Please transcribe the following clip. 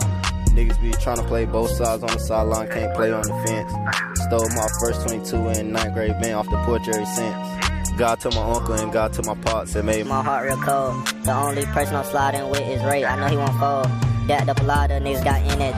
Niggas be trying to play both sides on the sideline, can't play on the fence. Stole my first 22 in ninth grade been off the porch ever since. Got to my uncle and got to my pops, it made my heart real cold. The only person I'm sliding with is Ray, I know he won't fold up a lot of niggas got in that